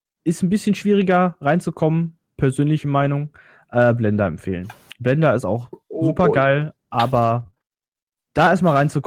ist ein bisschen schwieriger reinzukommen, persönliche Meinung, äh, Blender empfehlen. Blender ist auch oh, super geil, aber da erstmal